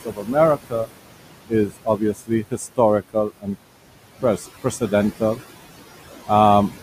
of America, is obviously historical and pres- precedental. Um,